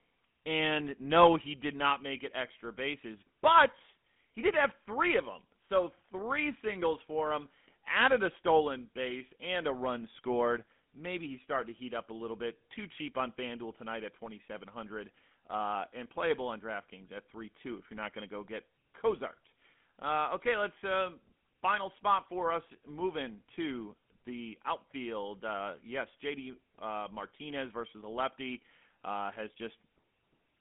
and no, he did not make it extra bases, but he did have three of them. So three singles for him added a stolen base and a run scored. Maybe he's starting to heat up a little bit. Too cheap on FanDuel tonight at 2,700 uh, and playable on DraftKings at 3 2 if you're not going to go get Cozart. Uh, okay, let's uh, final spot for us moving to the outfield. Uh, yes, JD uh, Martinez versus a lefty uh, has just